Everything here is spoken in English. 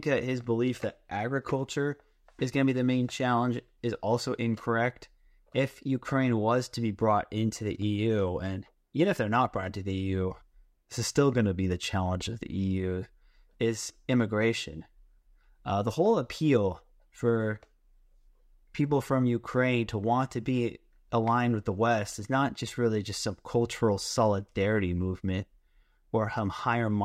that his belief that agriculture is going to be the main challenge is also incorrect. If Ukraine was to be brought into the EU, and even if they're not brought into the EU, this is still going to be the challenge of the EU is immigration. Uh, the whole appeal for people from Ukraine to want to be aligned with the West is not just really just some cultural solidarity movement or some higher